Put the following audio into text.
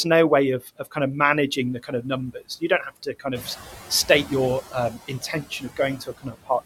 no way of of kind of managing the kind of numbers you don't have to kind of state your um, intention of going to a kind of parkrun